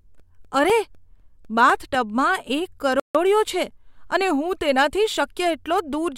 અરે, બાથટબમાં એક કરોળિયો છે અને હું તેનાથી શક્ય તેટલો દૂર